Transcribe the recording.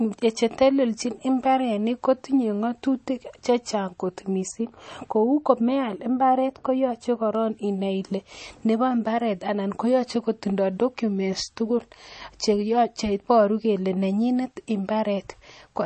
chetelelnjin mbarenik kotinye ng'otutik chechang kot missing kou komeal mbaret kooche inai ile nebo mbaret ana koyoche kotindoo documents tugul cheiboru kole nenyinet mbaret